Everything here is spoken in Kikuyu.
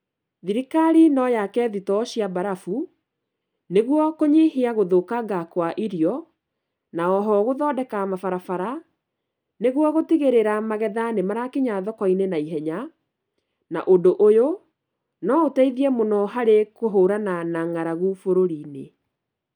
thirikari no yakee thitoo cia mbarafu, nĩguo kũnyihia gũthũkanga kwa irio, na oho gũthondeka mabarabara, nĩguo gũtigĩrĩra magetha nĩ marakinya thoko-inĩ naihenya, na ũndũ ũyũ, no ũteithie mũno harĩ kũhũrana na ng'aragu bũrũri-inĩ.